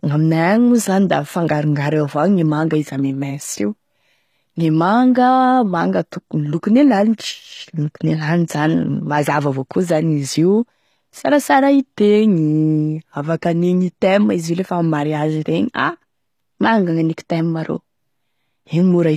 Gn'aminay agny moa zany da mifangarongaro eo avao e manga izy ame mainso io, gne manga manga topony e lokone lanitry, lokone lani- zany mazava avao koa izy, sarasara itegny, afaky anigny thème izy io rehefa ame mariage regny, ah manga gn'aniko thème rô, igny mora